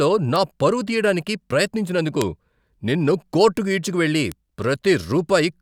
నా పరువు తీయడానికి ప్రయత్నించినందుకు నిన్ను కోర్టుకు ఈడ్చుకు వెళ్లి ప్రతి రూపాయి